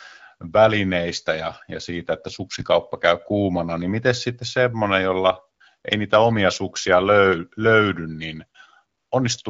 välineistä ja, ja siitä, että suksikauppa käy kuumana, niin miten sitten semmoinen, jolla ei niitä omia suksia löy- löydy, niin